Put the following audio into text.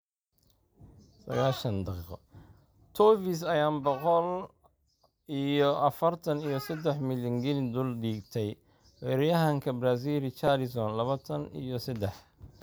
(Sagashaan daqiqo) Toffees ayaan boqol iyo afartan iyo sedax milyan ginni dul dhigtay weeraryahanka Brazil Richarlison, labatan iyo sedax.